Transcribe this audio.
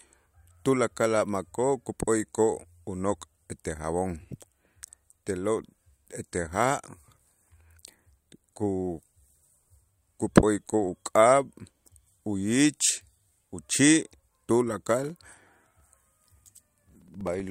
tulakal a' makoo' kup'o'ikoo' unok' ete jabon, te'lo' ete ja' ku- kup'o'ikoo' uk'ab', uyich, uchi' tulakal